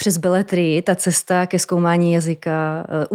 přes beletrii ta cesta ke zkoumání jazyka